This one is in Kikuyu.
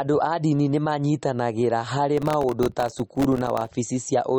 Andũ a ndini nĩ manyitanagĩra harĩ maũndũ ta cukuru na wabici cia